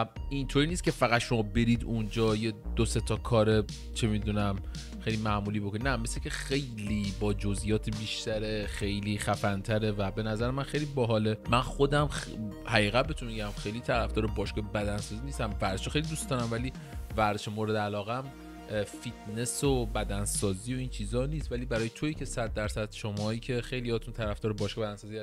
اینطوری نیست که فقط شما برید اونجا یه دو سه تا کار چه میدونم خیلی معمولی بکنید نه مثل که خیلی با جزئیات بیشتره خیلی خفنتره و به نظر من خیلی باحاله من خودم خ... حقیقت بتون میگم خیلی طرفدار باشگاه بدنسازی نیستم ورزش خیلی دوست دارم ولی ورزش مورد علاقم فیتنس و بدنسازی و این چیزا نیست ولی برای تویی که 100 درصد شماهایی که خیلی یادتون طرفدار باشگاه بدنسازی